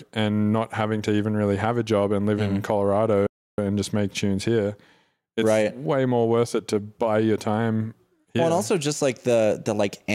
and not having to even really have a job and live mm. in mm-hmm. Colorado and just make tunes here, it's right. way more worth it to buy your time. Here. Well, and also just like the the like